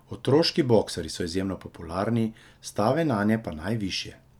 Otroški boksarji so izjemno popularni, stave nanje pa najvišje.